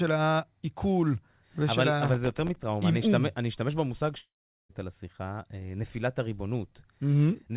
העיכול. ושל אבל, ה... אבל זה יותר מטראומה. אני אשתמש, אני אשתמש במושג לשיחה, אה, נפילת הריבונות. Mm-hmm.